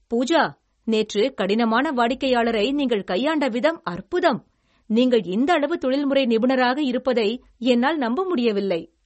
பூஜா, நேற்று கடினமான வாடிக்கையாளரை நீங்கள் கையாண்ட விதம் அற்புதம். நீங்கள் இந்த அளவு தொழில்முறை நிபுணராக இருப்பதை என்னால் நம்ப முடியவில்லை.